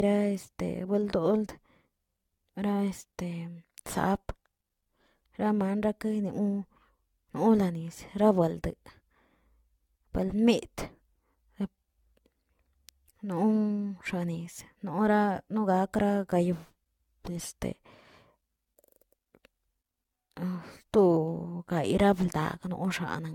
este bueldod ra tsaap ramangake riu nolanis rebuelde, palmit non xanis nora nogakra gayon este to yirabelgdad noxanen